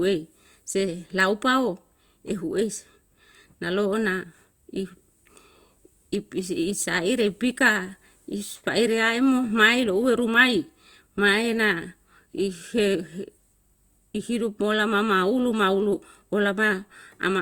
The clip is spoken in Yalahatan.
se laupao ehuwe naloo na ih pi saire pi ka ih paire aemo maelowa rumai maena ihe hidup mo lama maulu maulu o lama ama